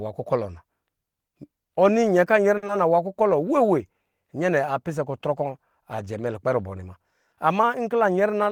ku kɔlɔ na ɔni nyɛ kɔ ayɛ rina nawa kukɔlɔ weewe nyɛnɛ apisɛ kɔ trɔ kɔ anjɛmɛ lukpɛ rubɔ nɛ muna, ama nkɔ lanyɛr ina